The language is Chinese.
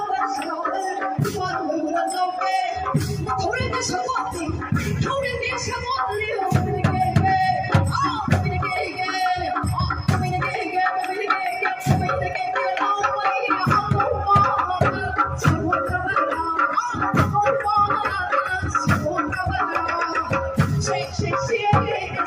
招兵，投人别嫌我低，投人别嫌我丑，给你给给，啊，给你给给，啊，给你给给，给你给给你给你给你老快，啊，高花，幸福到不了，啊，高花，幸福到不了，谢谢谢，